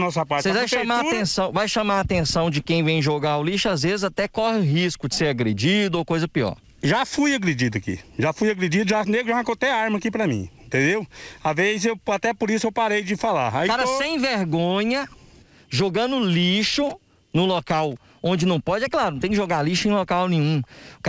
nossa parte. Você vai prefeitura... chamar a atenção, vai chamar a atenção de quem vem jogar o lixo, às vezes até corre risco de ser agredido ou coisa pior. Já fui agredido aqui. Já fui agredido, já negro já arrancou até arma aqui pra mim. Entendeu? Às vezes eu até por isso eu parei de falar. Aí Cara tô... sem vergonha, jogando lixo no local Onde não pode, é claro, não tem que jogar lixo em local nenhum. O